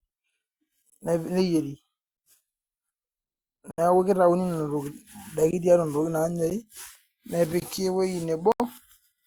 neyieri neeku kitauni nena tokitin ndaikin tiatua tokitin naanyori nepiki ewueji nebo